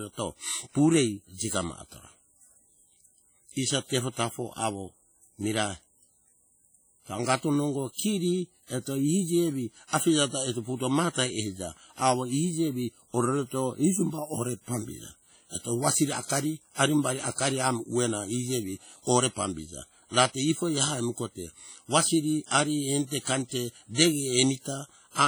ta purei jigama atora isa tefo tafo awo mira angato nongo tiri eto iji evi afije ta eto puto mahata eija awo iji evi ororota isimba ore pambiza eto wasiri akari arimbari akari amu uena iji evi kore pambiza rate ifoi ehami kote wasiri ari ente kante deige eni ta